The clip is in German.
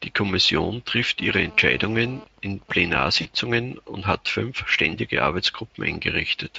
Die Kommission trifft ihre Entscheidungen in Plenarsitzungen und hat fünf ständige Arbeitsgruppen eingerichtet.